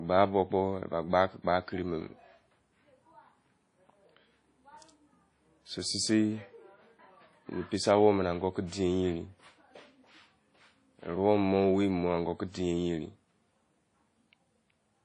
gbekpo ikpo gba, gba kiri mene, ene posi awun ke an-go di yerin owei- eyoro an-go ke di yarin,